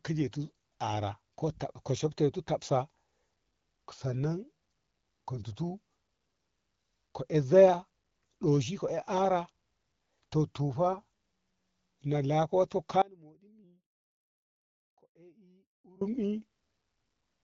jeti ara ka shaptu tafasa sannan ka dutu ko e zaya ɗoshi ka e ara tufa na legtu le kano urum i